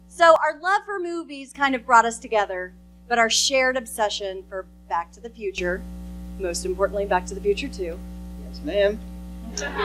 so our love for movies kind of brought us together, but our shared obsession for Back to the Future, most importantly, Back to the Future 2. Yes, ma'am